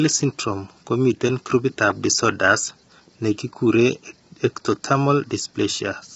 syndrome ko miten grupitap disorders ne kikure ectodermal dysplasias.